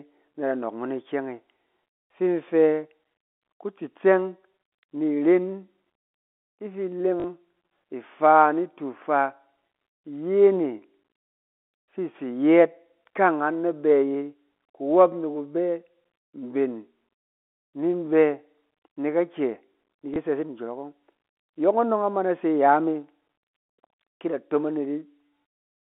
e na da nɔɔk mo ne ikyeng e. Fi in fɛ kutsitsɛng ni iren ifi ilem ifa ni itu ifa iye ne fi ise yɛɛt ka angaan na bɛ iye, ku wdɔ ni ku be mben ni mbe, nek a kyɛ? Ndiki ses yit nkyɔrɔk ɔng. Yɔkɔnɔng a man ase yaame ki ida tom anet i